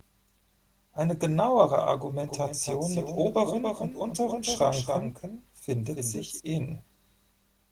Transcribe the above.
Eine genauere Argumentation mit oberen und unteren Schranken findet sich in.